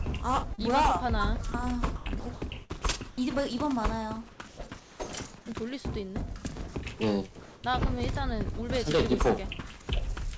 아쪽 아, 뭐야? 하나. 아안되겠 이번 뭐, 이번 많아요. 돌릴 수도 있네. 응. 나 그러면 일단은 울베 근데 지키고 리게아